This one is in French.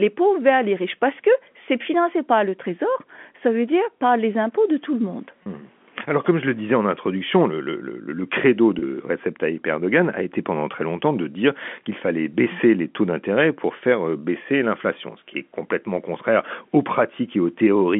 pauvres vers les riches, parce que c'est financé par le trésor, ça veut dire par les impôts de tout le monde. Hmm. Alors, comme je le disais en introduction, le, credo de Recep Tayyip Erdogan a été pendant très longtemps de dire qu'il fallait baisser les taux d'intérêt pour faire euh, baisser l'inflation, ce qui est complètement contraire aux pratiques et aux théories